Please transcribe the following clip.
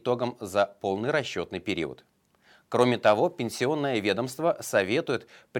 итогом за полный расчетный период. Кроме того, пенсионное ведомство советует